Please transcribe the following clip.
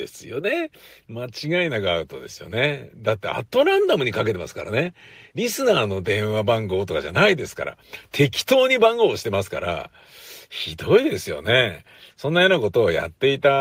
ですよね。間違いなくアウトですよね。だってアットランダムにかけてますからね。リスナーの電話番号とかじゃないですから。適当に番号をしてますから、ひどいですよね。そんなようなことをやっていた、